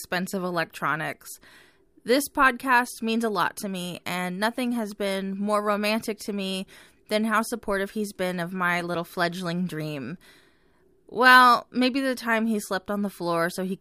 expensive electronics. This podcast means a lot to me, and nothing has been more romantic to me than how supportive he's been of my little fledgling dream. Well, maybe the time he slept on the floor so he